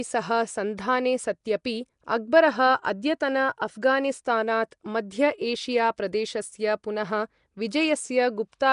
सह सन्धाने सत्यपि, अक्बरः, अद्यतन अऴ्घानिस्तानात् मध्य एशिया प्रदेशस्य पुनः विजयस्य गुप्ताशां